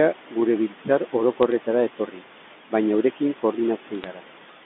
gure biltzar orokorretara etorri, baina eurekin koordinatzen gara.